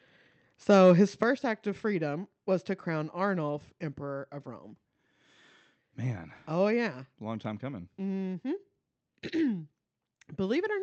So his first act of freedom was to crown Arnulf Emperor of Rome. Man. Oh, yeah. Long time coming. Mm-hmm. Believe it or